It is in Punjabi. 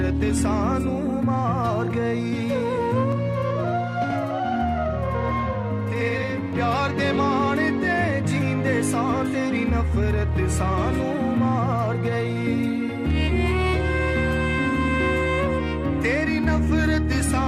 ਸਾਨੂੰ ਮਾਰ ਗਈ ਤੇਰੇ ਪਿਆਰ ਦੇ ਮਾਣ ਤੇ ਜੀਂਦੇ ਸਾਂ ਤੇਰੀ ਨਫ਼ਰਤ ਸਾਨੂੰ ਮਾਰ ਗਈ ਤੇਰੀ ਨਫ਼ਰਤ